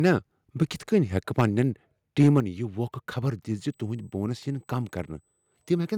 نَہ۔۔۔بہٕ کتھ کٕنۍ ہیکہٕ پننین ٹیمن یِہ ووکھٕ خبر دِتھ زِ تِہندۍ بونس یِن کم کرنہٕ ؟ تِم ہیکن